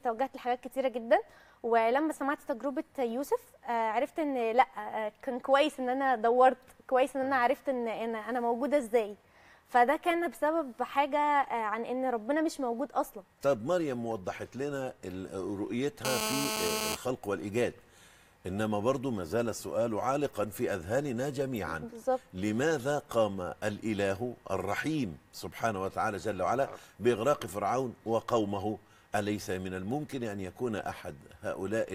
توجهت لحاجات كتيره جدا ولما سمعت تجربه يوسف آه، عرفت ان لا آه، كان كويس ان انا دورت كويس ان انا آه. عرفت ان انا موجوده ازاي فده كان بسبب حاجه عن ان ربنا مش موجود اصلا طب مريم وضحت لنا رؤيتها في الخلق والايجاد إنما برضو ما زال السؤال عالقا في أذهاننا جميعا بالزبط. لماذا قام الإله الرحيم سبحانه وتعالى جل وعلا بإغراق فرعون وقومه أليس من الممكن أن يكون أحد هؤلاء